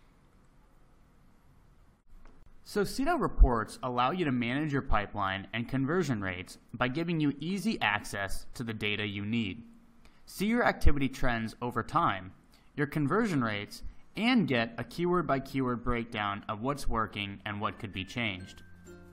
Socedo reports allow you to manage your pipeline and conversion rates by giving you easy access to the data you need. See your activity trends over time, your conversion rates, and get a keyword by keyword breakdown of what's working and what could be changed.